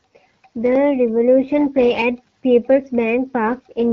The Revolution play at PeoplesBank Park in